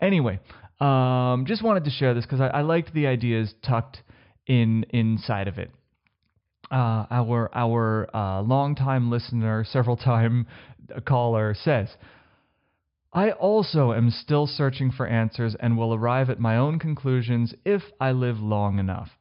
Anyway, um, just wanted to share this because I, I liked the ideas tucked in inside of it uh, our our uh, longtime listener, several time caller says, I also am still searching for answers and will arrive at my own conclusions if I live long enough.